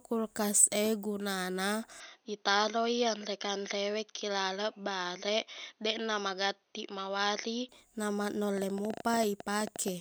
kulkas e gunana itaro i anre-kanrewe ki laleng bareq deqna magattiq mawari namaq nulle mopa ipake